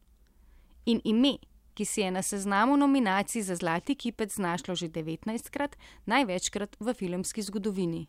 In ime, ki se je na seznamu nominacij za zlati kipec znašlo že devetnajstkrat, največkrat v filmski zgodovini.